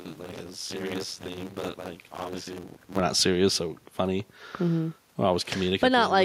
like a serious thing. But like obviously we're not serious, so funny. Mm-hmm. Well, I was communicating, but not like